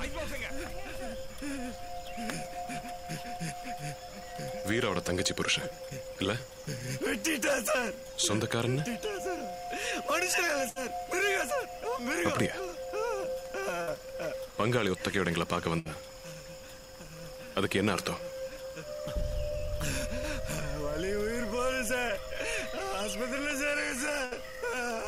வீரோட தங்கச்சி புருஷன் இல்ல சொந்தக்காரன் மனுஷன் சார் அப்படியா பங்காளி ஒத்தக்கையோட எங்களை பார்க்க வந்தா அதுக்கு என்ன அர்த்தம் வலி உயிர் போகுது சார் ஆஸ்பத்திரியில் சேருங்க சார்